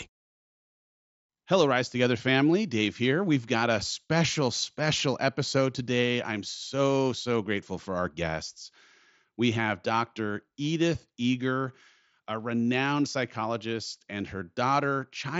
Hello, Rise Together family. Dave here. We've got a special, special episode today. I'm so, so grateful for our guests. We have Dr. Edith Eger, a renowned psychologist, and her daughter, child